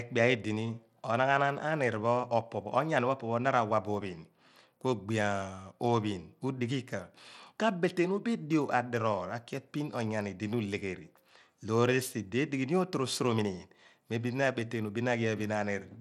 eekpia edini onaghanaan aniir onyani pho opo pho na ra wa bo ophin kuobio phin udighika ka beteenu dio a diroor bin a ki a pin onyani di na uleghe ri loor esi di edigh ni otoro sorominieen di na aniir